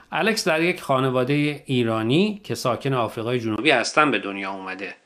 الکس در یک خانواده ایرانی که ساکن آفریقای جنوبی هستن به دنیا اومده